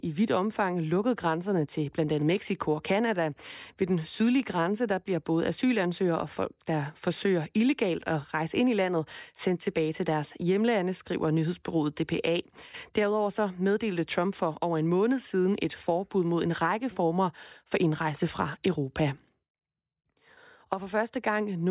i vidt omfang lukket grænserne til blandt andet Mexico og Kanada. Ved den sydlige grænse, der bliver både asylansøgere og folk, der forsøger illegalt at rejse ind i landet, sendt tilbage til deres hjemlande, skriver nyhedsbureauet DPA. Derudover så meddelte Trump for over en måned siden et forbud mod en række former for indrejse fra Europa. Og for første gang